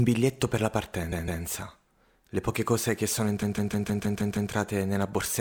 biglietto per la partenza. Le poche cose che sono entrate nella borsetta